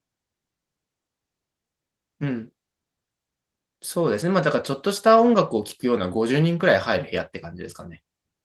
う、うん、そうですね。まあだからちょっとした音楽を聴くような50人くらい入る部屋って感じですかね。